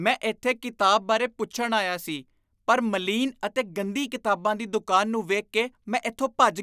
ਮੈਂ ਇੱਥੇ ਕਿਤਾਬ ਬਾਰੇ ਪੁੱਛਣ ਆਇਆ ਸੀ ਪਰ ਮਲੀਨ ਅਤੇ ਗੰਦੀ ਕਿਤਾਬਾਂ ਦੀ ਦੁਕਾਨ ਨੂੰ ਵੇਖ ਕੇ ਮੈਂ ਇੱਥੋਂ ਭੱਜ